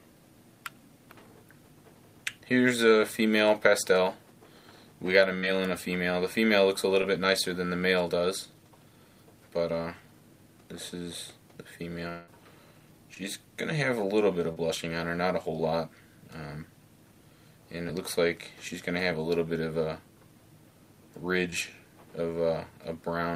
Here's a female pastel. We got a male and a female. The female looks a little bit nicer than the male does. But uh, this is the female. She's going to have a little bit of blushing on her, not a whole lot. Um, and it looks like she's going to have a little bit of a ridge of uh, a brown